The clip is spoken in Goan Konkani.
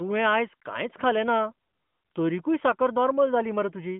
तुवें आयज कांयच खालेंना, तरीकय साकर नॉर्मल जाली मरे तुजी!